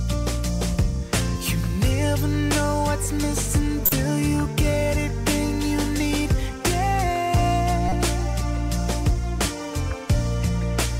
You never know what's missing till you get it you need it